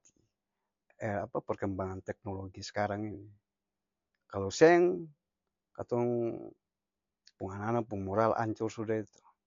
apa perkembangan teknologi s'karang ini, kalo seng katong pung ana-ana pung moral ancor suda itu